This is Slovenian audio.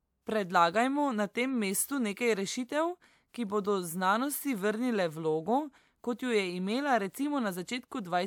Predlagajmo na tem mestu nekaj rešitev, ki bodo znanosti vrnile vlogo, kot jo je imela recimo na začetku